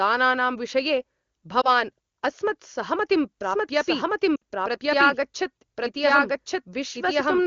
दानानां विषये भवान् अस्मत्सहमतिं प्राप्यापि प्रत्यागच्छत् इति अहं विश्वसितुं